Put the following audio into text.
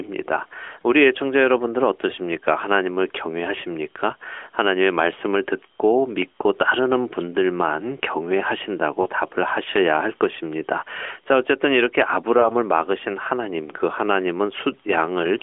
아닙니다. 우리 애청자 여러분들 어떠십니까? 하나님을 경외하십니까? 하나님의 말씀을 듣고 믿고 따르는 분들만 경외하신다고 답을 하셔야 할 것입니다. 자, 어쨌든 이렇게 아브라함을 막으신 하나님, 그 하나님은 숫양을